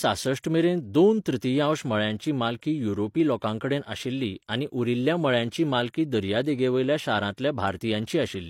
सासष्ठ मेरेन दोन तृतियांश मळ्यांची मालकी युरोपी लोकांकडेन आशिल्ली आनी उरिल्ल्या मळ्यांची मालकी दर्यादेगेवयल्या शारांतल्या भारतीयांची आशिल्ली.